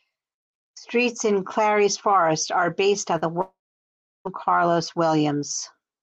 Streets in Clary's Forest are based on the work Carlos Williams.